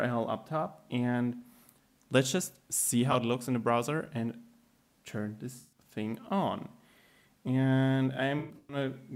URL up top. And let's just see how it looks in the browser and turn this thing on. And I'm gonna